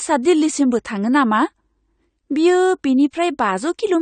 बासआ दिल्लीसिमबो थाङो नामा! बेयो बेनिफ्राय बाजौ